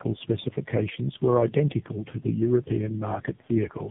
specifications were identical to the European market vehicles.